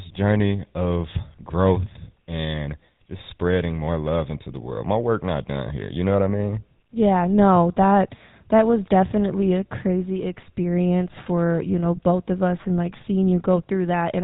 journey of growth and just spreading more love into the world. My work not done here. You know what I mean? Yeah, no, that that was definitely a crazy experience for, you know, both of us and like seeing you go through that. And